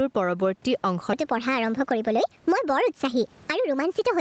পৰৱৰ্তী অংশটো পঢ়া আৰম্ভ কৰিবলৈ মই বৰ উৎসাহী আৰু ৰোমাঞ্চিত হৈ আছোঁ!